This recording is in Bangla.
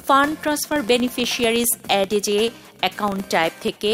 ফান্ড ট্রান্সফার বেনিফিশিয়ারিজ অ্যাডে যেয়ে অ্যাকাউন্ট টাইপ থেকে